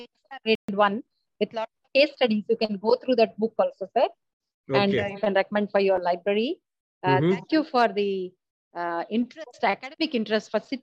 five-star rated one with lot of case studies. You can go through that book also, sir, okay. and uh, you can recommend for your library. Uh, mm-hmm. Thank you for the uh, interest, academic interest, for sitting